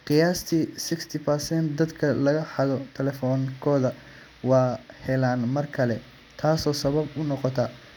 Qiyaastii sixty percent dadka laga xado telefoonadooda ma helaan mar kale, taasoo sabab u noqota